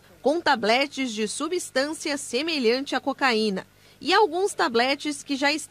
com tabletes de substância semelhante à cocaína e alguns tabletes que já